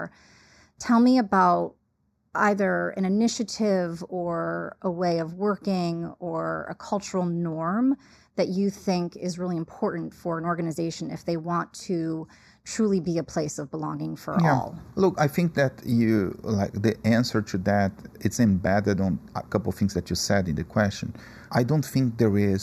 Tell me about either an initiative or a way of working or a cultural norm that you think is really important for an organization if they want to truly be a place of belonging for yeah. all look i think that you like the answer to that it's embedded on a couple of things that you said in the question i don't think there is